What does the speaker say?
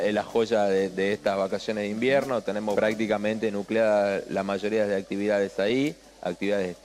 la, joya de, de, estas vacaciones de invierno. Tenemos prácticamente nucleada la mayoría de actividades ahí, actividades